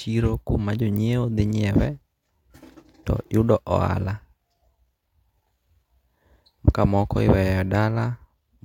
chiro kuma jonyiewo thi nyiewe to yudo ohala, ka moko oweyo e dala